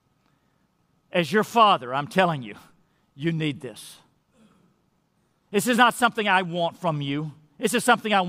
As your father, I'm telling you, you need this. This is not something I want from you. This is something I